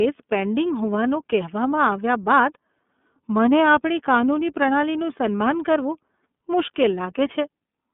Case pending હોવાનું કહેવામાં આવ્યા બાદ મને આપણી કાનૂની પ્રણાલીનું સન્માન કરવું મુશ્કેલ લાગે છે.